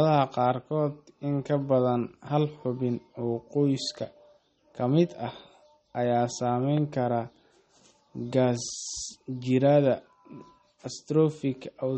qaarkood, in ka badan hal xubin oo qoyska ka mid ah ayaa saameyn kara gaasjirada atrophic